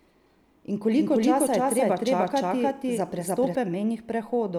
In koliko časa je treba čakati za prestope mejnih prehodov?